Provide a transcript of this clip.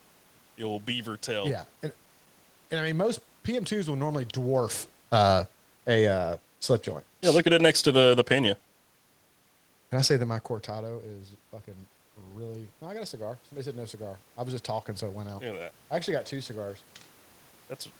the old beaver tail. Yeah, and, and I mean most PM2s will normally dwarf uh, a uh, slip joint. Yeah, look at it next to the the pena. Can I say that my Cortado is fucking really? No, I got a cigar. Somebody said no cigar. I was just talking, so it went out. Look at that. I actually got two cigars. That's